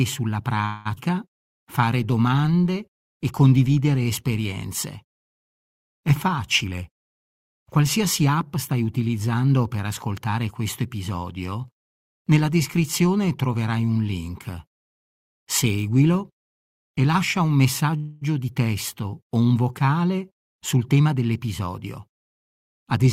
sulla pratica, fare domande e condividere esperienze. È facile. Qualsiasi app stai utilizzando per ascoltare questo episodio, nella descrizione troverai un link. Seguilo e lascia un messaggio di testo o un vocale sul tema dell'episodio. Ad